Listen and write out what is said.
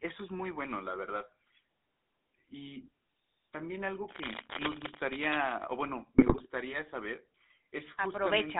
eso es muy bueno, la verdad. Y también algo que nos gustaría, o bueno, me gustaría saber, es justamente,